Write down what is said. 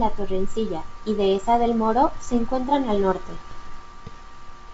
la Torrecilla y Dehesa del Moro se encuentran al Norte.